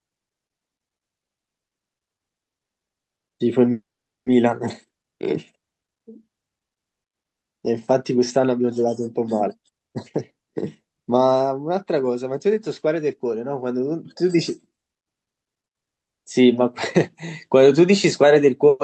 tifo il Milan. E infatti quest'anno abbiamo giocato un po' male. Ma un'altra cosa, ma ti ho detto squadra del cuore, no? Quando tu, tu dici Sì, ma quando tu dici squadre del cuore,